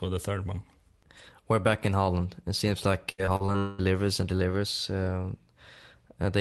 for the third one. We're back in Holland. It seems like uh, Holland delivers and delivers. Uh, uh, they